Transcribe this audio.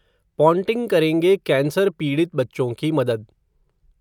Ponting करेंगे cancer पीड़ित बच्चों की मदद